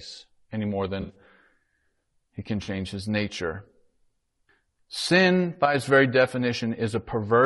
any more than he can change his nature. Sin, by its very definition, is a